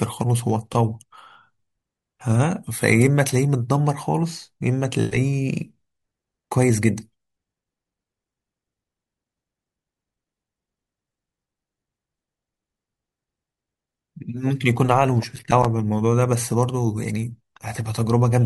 خلاص هو اتطور ها فيا اما تلاقيه متدمر خالص يا اما تلاقيه كويس جدا ممكن يكون عقله مش مستوعب الموضوع ده بس برضه يعني هتبقى تجربة جامدة